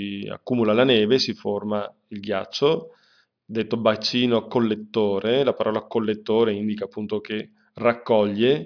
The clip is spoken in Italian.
accumula la neve, si forma il ghiaccio, detto bacino collettore, la parola collettore indica appunto che raccoglie